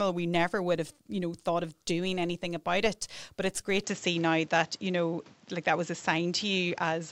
We never would have you know thought of doing anything about it. But it's great to see now that you know like that was assigned to you as